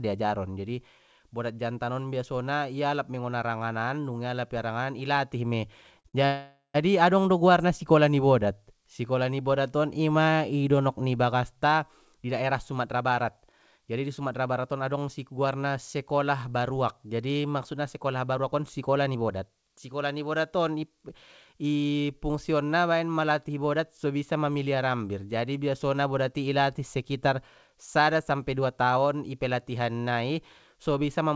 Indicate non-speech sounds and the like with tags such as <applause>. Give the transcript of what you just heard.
dei ajaron jadi bodat jantanon biasana ialap mei ngon aranganan nung ialap i aranganan ilatih mei jadi adong do guarna sikola ni bodat, sikola ni bodat on ima idonok ni bagasta, di daearah sumatera barat jadi di sumatera barat on adong si goarna sikolah baruak jadi maksudna sekolah baruak on sikola ni bodat, sikola ni bodat on <hesitation> i pungsion na baen malatih bodat so bisa mamili arambir jadi biasona bodat ilatih sekitar sada sampe dua taon i pelatihan nai so bisa